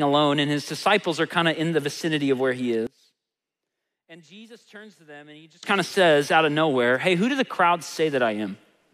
alone and his disciples are kind of in the vicinity of where he is. And Jesus turns to them and he just kind of says out of nowhere, "Hey, who do the crowds say that I am?"